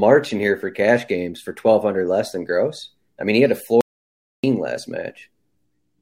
March in here for cash games for 1,200 less than Gross? I mean, he had a floor last match.